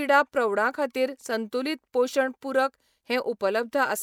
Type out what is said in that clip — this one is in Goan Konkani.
प्रौढां खातीर संतुलित पोशण पूरक हें उपलब्ध